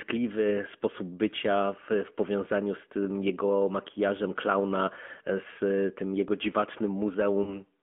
opryskliwy sposób bycia w, w powiązaniu z tym jego makijażem klauna, e, z tym jego dziwacznym muzeum